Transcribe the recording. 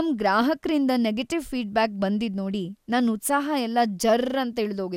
ನಮ್‌ ಗ್ರಾಹಕ್ರಿಂದ negative feedback ಬಂದಿದ್ನೋಡಿ ನನ್‌ ಉತ್ಸಾಹ ಎಲ್ಲ ಜರ್ರಂತ ಇಳ್ದೋಗಿದೆ.